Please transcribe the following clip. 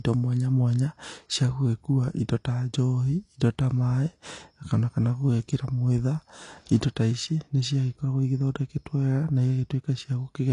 indo mwanya mwanya, cia gũgĩkua indo ta njohi, indo ta maĩ kana gũgĩkĩra mwĩtha. ĩndo ta ici nĩ ciagĩkoragwo igĩthondeketwo wega na igagĩtuĩka cia gũkĩgemio,